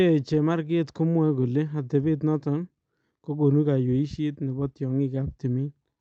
cheyae chemarkeet komwae kole atebeet noton kokonuu kayweisyeet nebo tyong'iikab timiin,